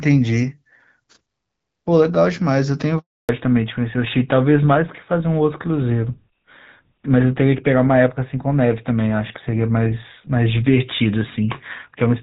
entendi. Pô, legal demais. Eu tenho vontade também de conhecer o Chile, talvez mais que fazer um outro cruzeiro. Mas eu teria que pegar uma época assim com neve também. Acho que seria mais, mais divertido, assim. Porque é uma